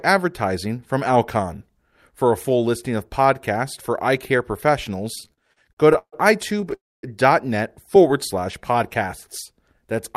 advertising from Alcon. For a full listing of podcasts for eye care professionals, go to eyetube.net forward slash podcasts. That's